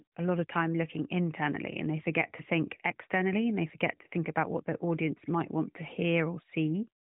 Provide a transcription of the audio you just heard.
a lot of time looking internally and they forget to think externally and they forget to think about what their audience might want to hear or see.